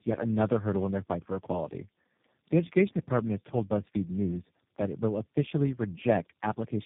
yet another hurdle in their fight for equality. The Education Department has told BuzzFeed News that it will officially reject applications